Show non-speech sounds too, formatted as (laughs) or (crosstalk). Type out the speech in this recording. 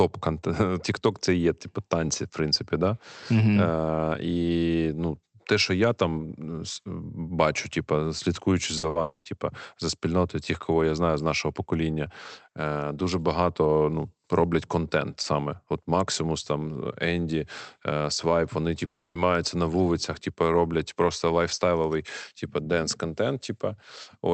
топ контент. Тікток (laughs) це є, типу танці, в принципі, да? Угу. Е, і ну, те, що я там е, е, бачу, типу, слідкуючи за вами, типа, за спільнотою тих, кого я знаю з нашого покоління, е, дуже багато ну, роблять контент саме. От Максимус, там, Енді, Свайп, вони типа, знімаються на вулицях, типа, роблять просто лайфстайловий, типу денс-контент, типа,